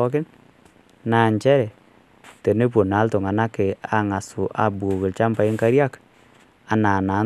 pookin naa nchere, tenepuo naa iltung'ana atang'asu abukoki ilchambai inkariak, anaa naa